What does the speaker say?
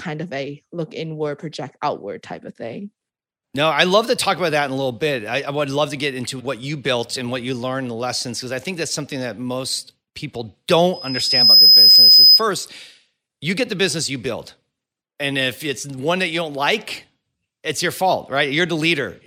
kind of a look inward, project outward type of thing. No, I love to talk about that in a little bit. I, I would love to get into what you built and what you learned, the lessons, because I think that's something that most people don't understand about their business is first, you get the business you build. And if it's one that you don't like, it's your fault, right? You're the leader.